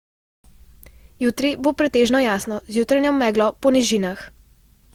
Jutri bo pretežno jasno z jutranjo meglo po nižinah.